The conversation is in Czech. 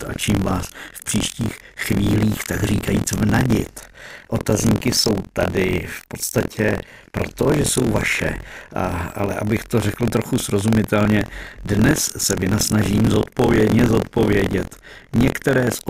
a čím vás v příštích chvílích, tak říkajíc, vnadit. Otazníky jsou tady v podstatě proto, že jsou vaše. A, ale abych to řekl trochu srozumitelně, dnes se vynasnažím zodpovědně zodpovědět některé z